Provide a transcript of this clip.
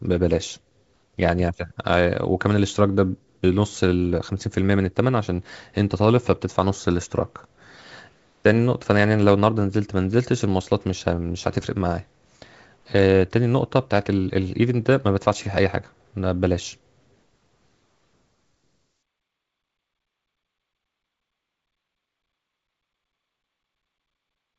ببلاش يعني عشان آه، وكمان الاشتراك ده بنص الخمسين في المية من التمن عشان أنت طالب فبتدفع نص الاشتراك تاني نقطة فأنا يعني لو النهاردة نزلت ما نزلتش المواصلات مش ه- مش هتفرق معايا آه، تاني نقطة بتاعت ال- الايفنت ده ما بدفعش فيه أي حاجة ده ببلاش